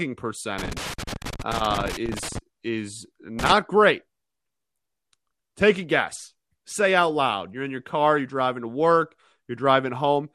percentage uh, is is not great. Take a guess say out loud. You're in your car, you're driving to work, you're driving home.